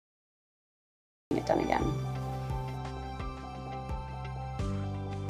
it done again.